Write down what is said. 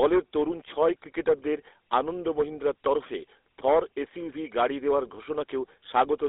দলের তরুণ ছয় ক্রিকেটারদের আনন্দ মহিন্দ্রার তরফে থর এসইউভি গাড়ি দেওয়ার ঘোষণাকেও স্বাগত